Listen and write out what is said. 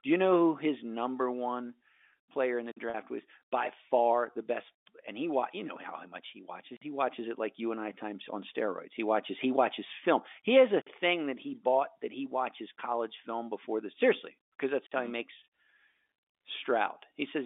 Do you know who his number one player in the draft was? By far the best and he wa- you know how much he watches. He watches it like you and I times on steroids. He watches he watches film. He has a thing that he bought that he watches college film before the seriously because that's how he mm-hmm. makes Stroud. He says